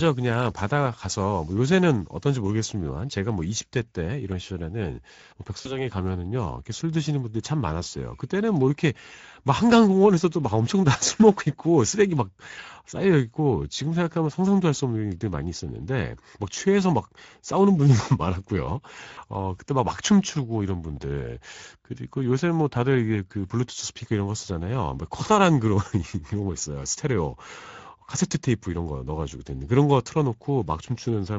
그냥 바다 가서 뭐 요새는 어떤지 모르겠습니다만 제가 뭐 20대 때 이런 시절에는 뭐 백서장에 가면은요. 이렇게 술 드시는 분들 이참 많았어요. 그때는 뭐 이렇게 막 한강공원에서도 막 엄청 다술 먹고 있고 쓰레기 막 쌓여 있고 지금 생각하면 상상도 할 수 없는 일들 많이 있었는데 막 취해서 막 싸우는 분들도 많았고요. 어, 그때 막 막춤 추고 이런 분들. 그리고 요새 뭐 다들 이게 그 블루투스 스피커 이런 거 쓰잖아요. 뭐 커다란 그런 이런 거 있어요. 스테레오. 카세트 테이프 이런 거 넣어가지고 됐는데 그런 거 틀어놓고 막 춤추는